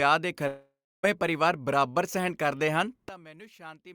ਵਿਆਹ ਦੇ ਖ਼ਰਚੇ ਪਰਿਵਾਰ ਬਰਾਬਰ ਸਹਿਣ ਕਰਦੇ ਹਨ ਤਾਂ ਮੈਨੂੰ ਸ਼ਾਂਤੀ ਮਹਿਸੂਸ